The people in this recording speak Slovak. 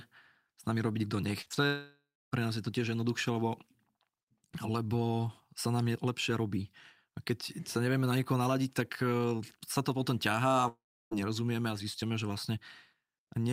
s nami robiť, kto nechce pre nás je to tiež jednoduchšie, lebo, lebo sa nám je, lepšie robí. A keď sa nevieme na niekoho naladiť, tak eh, sa to potom ťahá a ani nerozumieme a zistíme, že vlastne nie,